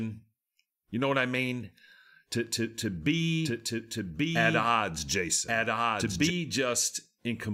You know what I mean? To, to, to be at odds, Jason, to be just in